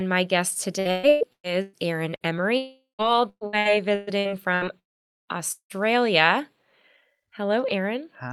my guest today is Aaron Emery, all the way visiting from Australia. Hello, Aaron.